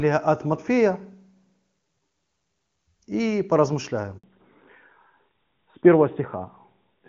от Матфея и поразмышляем. С первого стиха,